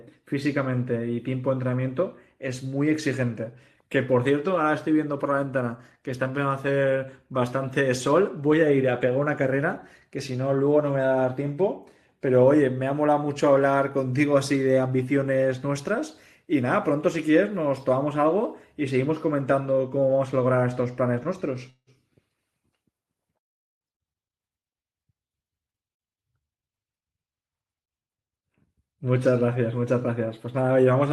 físicamente y tiempo de entrenamiento es muy exigente. Que por cierto, ahora estoy viendo por la ventana que está empezando a hacer bastante sol. Voy a ir a pegar una carrera, que si no, luego no me va a dar tiempo. Pero oye, me ha molado mucho hablar contigo así de ambiciones nuestras. Y nada, pronto si quieres nos tomamos algo y seguimos comentando cómo vamos a lograr estos planes nuestros. Muchas gracias, muchas gracias. Pues nada, oye, vamos